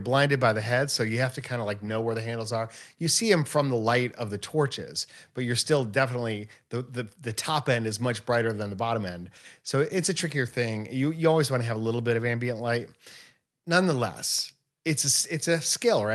blinded by the head, so you have to kind of like know where the handles are. You see them from the light of the torches, but you're still definitely the the, the top end is much brighter than the bottom end. So it's a trickier thing. You you always want to have a little bit of ambient light. Nonetheless, it's a, it's a skill, right?